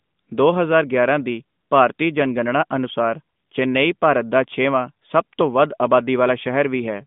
ਦੋ ਹਜ਼ਾਰ ਗਿਆਰਾਂ ਦੀ ਭਾਰਤੀ ਜਨਗਣਨਾ ਅਨੁਸਾਰ ਚੇਨਈ ਭਾਰਤ ਦਾ ਛੇਵਾਂ ਸਭ ਤੋਂ ਵੱਧ ਆਬਾਦੀ ਵਾਲਾ ਸ਼ਹਿਰ ਵੀ ਹੈ।